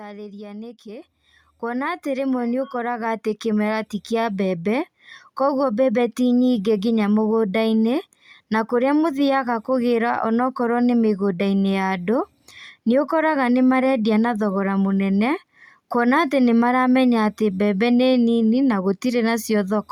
nĩkĩ, kuona atĩ rĩmwe nĩũkoraga atĩ kĩmera tikĩa mbembe, koguo mbembe ti nyingĩ nginya mũgũnda-inĩ, na kũrĩa mũthiaga kũgĩra onokorwo nĩ mĩgúnda-inĩ ya andũ, nĩũkoraga nímarendia na thogora mũnene, kuona atĩ nĩmaramenya atĩ mbembe nĩ nini na gũtirĩ nacio thoko,